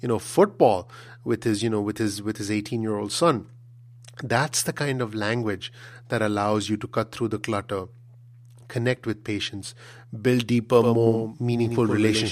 you know, football with his, you know, with his with his 18-year-old son. That's the kind of language that allows you to cut through the clutter, connect with patients, build deeper, more meaningful relationships